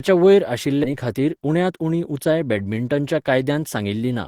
वयर आशिल्ले खातीर उण्यांत उणी उंचाय बॅडमिंटनच्या कायद्यांत सांगिल्ली ना.